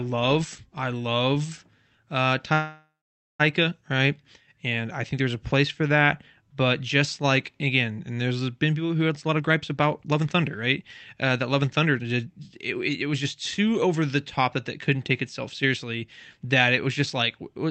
love I love uh Taika, right? And I think there's a place for that. But just like again, and there's been people who had a lot of gripes about Love and Thunder, right? Uh, that Love and Thunder, it, it, it was just too over the top that that couldn't take itself seriously. That it was just like